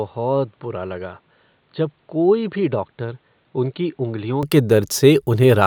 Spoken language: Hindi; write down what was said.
बहुत बुरा लगा जब कोई भी डॉक्टर उनकी उंगलियों के दर्द से उन्हें